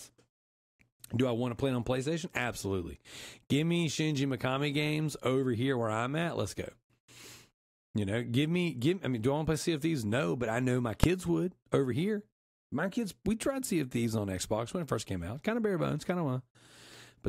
Do I want to play it on PlayStation? Absolutely. Give me Shinji Mikami games over here where I'm at. Let's go. You know, give me give. I mean, do I want to play Sea of Thieves? No, but I know my kids would over here. My kids, we tried Sea of Thieves on Xbox when it first came out. Kind of bare bones, kind of. Uh, but